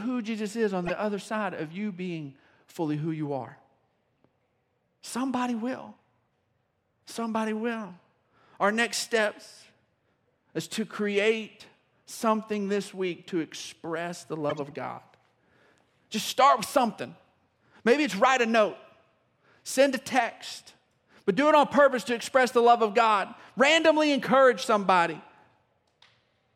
who Jesus is on the other side of you being fully who you are. Somebody will. Somebody will. Our next steps is to create something this week to express the love of God. Just start with something. Maybe it's write a note, send a text, but do it on purpose to express the love of God. Randomly encourage somebody.